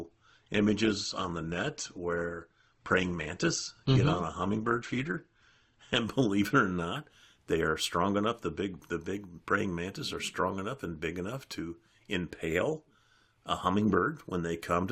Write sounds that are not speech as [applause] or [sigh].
images on the net where praying mantis mm-hmm. get on a mm-hmm. hummingbird feeder, [laughs] and believe it or not, they are strong enough. The big the big praying mantis are strong enough and big enough to impale a hummingbird when they come to